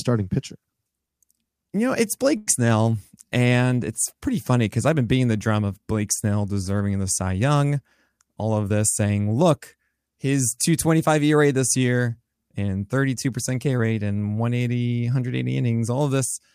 starting pitcher? You know, it's Blake Snell, and it's pretty funny because I've been being the drum of Blake Snell deserving of the Cy Young, all of this saying, look, his 225 ERA this year and 32% K rate and 180, 180 innings, all of this,